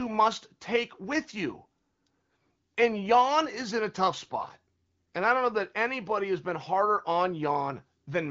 you must take with you. And Yan is in a tough spot. And I don't know that anybody has been harder on Yan than